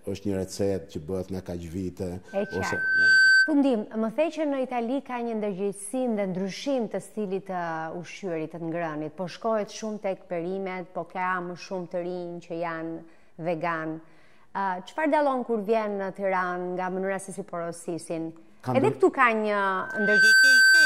është një recetë që bëhet nga kaq vite e ose Fundim, më thej që në Itali ka një ndërgjegjësim dhe ndryshim të stilit të ushqyerit të ngrënit, po shkohet shumë tek perimet, po ka më shumë të rinj që janë vegan qëfar dalon kur vjen në Tiran nga mënyra se si porosisin? Edhe këtu ka një ndërgjithsim shumë